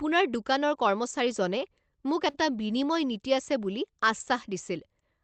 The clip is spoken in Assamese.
আপোনাৰ দোকানৰ কৰ্মচাৰীজনে মোক এটা বিনিময় নীতি আছে বুলি আশ্বাস দিছিল